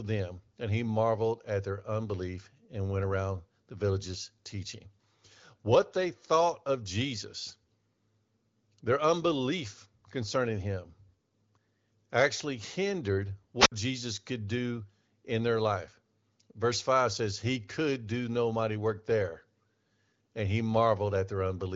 them. And he marveled at their unbelief and went around the villages teaching. What they thought of Jesus, their unbelief concerning him actually hindered what Jesus could do in their life. Verse 5 says, He could do no mighty work there, and he marveled at their unbelief.